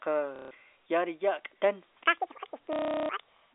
ya ri ya' k'ten xtqaaj k'chi'chu wu ak' i xtmich'ik wu ak'